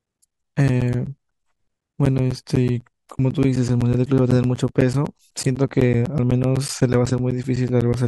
Eh, bueno, este, y como tú dices, el Mundial de Clubes va a tener mucho peso. Siento que al menos se le va a hacer muy difícil al